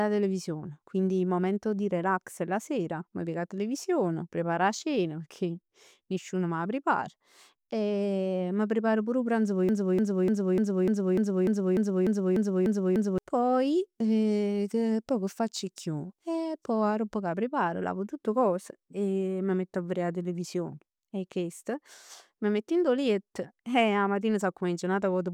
'a televisione, quindi momento di relax la sera, m' veg 'a televisione, preparo 'a cena, pecchè nisciun m' 'a prepar e m' prepar pur 'o pranz p' 'o juorn poi che t'. E poi che facc chiù? E poj aropp ca preparo lavo tutt cos e m' mett 'a verè 'a television. E chest. M' mett dint 'o liett e 'a matin s'accumenc n'ata vot